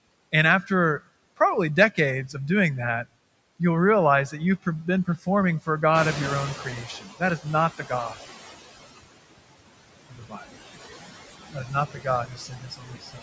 And after probably decades of doing that, you'll realize that you've been performing for a God of your own creation. That is not the God of the Bible. That is not the God who sent his only Son,